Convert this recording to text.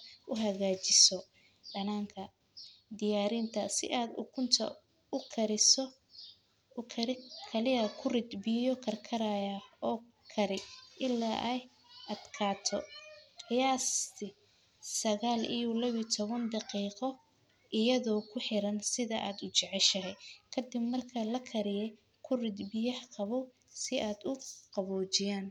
uhagajiso danaanka, diyaarinta si aad ukunta ukariso, kaliya kurid biyo karkarayaan oo kari ila aay adkaato qiyaasti sagaal iyo laba iyo taban daqiiqo iyadoo uxiran sidha aad ujeceshahay, kadib marka lakariyo kurid biya qawoow si aay uqabojiyaan.